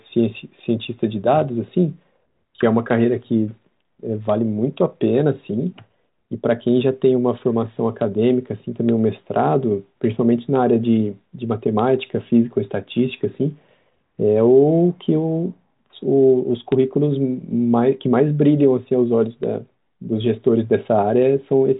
ciência, cientista de dados, assim, que é uma carreira que eh, vale muito a pena, assim, e para quem já tem uma formação acadêmica, assim, também um mestrado, principalmente na área de, de matemática, física ou estatística, assim, é o que o, o- os currículos mais, que mais brilham assim aos olhos da- dos gestores dessa área são esses